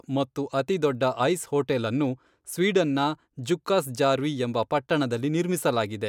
ಮತ್ತು ಅತಿದೊಡ್ಡ ಐಸ್ ಹೋಟೆಲ್ಅನ್ನು ಸ್ವೀಡನ್‌ನ ಜುಕ್ಕಾಸ್ ಜಾರ್ವಿ ಎಂಬ ಪಟ್ಟಣದಲ್ಲಿ ನಿರ್ಮಿಸಲಾಗಿದೆ